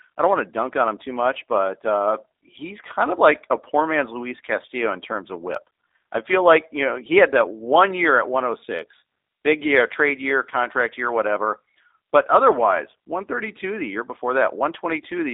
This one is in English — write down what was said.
I don't want to dunk on him too much, but uh, he's kind of like a poor man's Luis Castillo in terms of WHIP. I feel like you know he had that one year at 106, big year, trade year, contract year, whatever. But otherwise, 132 the year before that, 122 the